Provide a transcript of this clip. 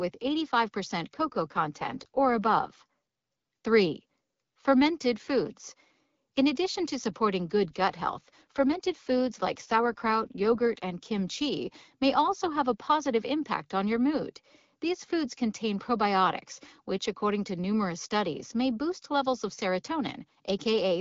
with 85% cocoa content or above. 3. Fermented foods. In addition to supporting good gut health, fermented foods like sauerkraut, yogurt, and kimchi may also have a positive impact on your mood. These foods contain probiotics, which, according to numerous studies, may boost levels of serotonin, aka